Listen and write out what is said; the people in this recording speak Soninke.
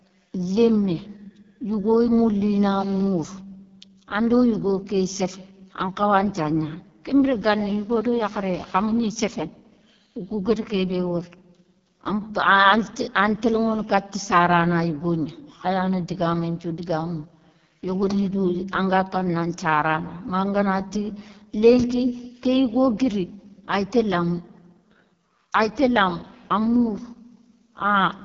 lémé, yigoy mouli na mourou ando yigo ké séfé an khawanthia gnani. Kén mbiré gani yigo do yakharé khamagni séféné, okou gari kébé wori, an téléŋono kati sarana yigo gna, khayana digamé nthiou digamounou, yogoni dou anga kana nthiarana manganati linki, ké yigo gui ri ay téla ay télam mourou, an